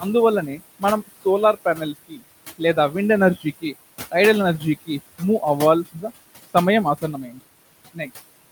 అందువల్లనే మనం సోలార్ ప్యానెల్స్కి లేదా విండ్ ఎనర్జీకి టైడల్ ఎనర్జీకి మూవ్ అవ్వాల్సిన సమయం ఆసన్నమైంది నెక్స్ట్